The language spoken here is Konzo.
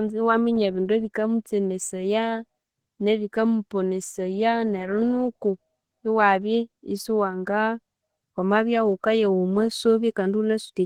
iwaminya ebindu ebikamutsemesaya, n'ebikamuponesaya neryo nuku iwabya isiwanga wamabya iwukayawa omwa sobi kandi iwunasi wuthi wuthi